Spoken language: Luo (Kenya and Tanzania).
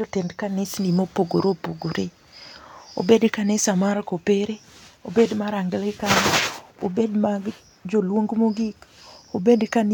jotend kanisni ma opogore opogore, obed kanisa mar kopere obed mar anglican, obed mag jo luong ma ogik, obed